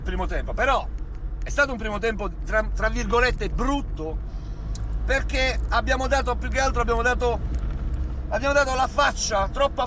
primo tempo, però è stato un primo tempo tra, tra virgolette brutto perché abbiamo dato più che altro abbiamo dato, abbiamo dato la faccia, troppa